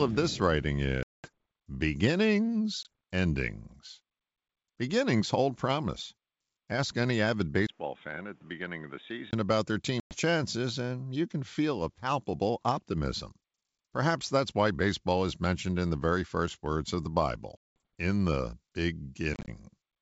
of this writing is Beginnings, Endings. Beginnings hold promise. Ask any avid baseball fan at the beginning of the season about their team's chances, and you can feel a palpable optimism. Perhaps that's why baseball is mentioned in the very first words of the Bible in the beginning.